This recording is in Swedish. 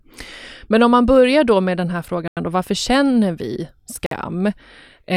Men om man börjar då med den här frågan då, varför känner vi skam?